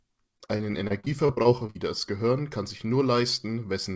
Einen Energieverbraucher wie das Gehirn kann sich nur leisten, wessen